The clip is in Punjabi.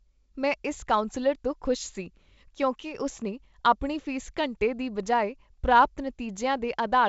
ਮੈਂ ਇਸ ਕਾਉਂਸਲਰ ਤੋਂ ਖੁਸ਼ ਸੀ ਕਿਉਂਕਿ ਉਸਨੇ ਆਪਣੀ ਫੀਸ ਘੰਟੇ ਦੀ ਬਜਾਏ ਪ੍ਰਾਪਤ ਨਤੀਜਿਆਂ ਦੇ ਅਧਾਰ